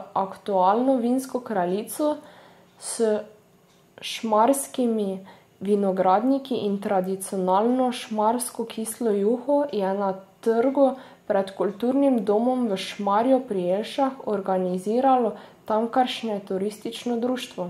aktualno vinsko kraljico, s šmarskimi vinogradniki in tradicionalno šmarsko kislo juho je na trgu pred kulturnim domom v Šmarju pri Jelšah organiziralo tamkajšnje turistično društvo.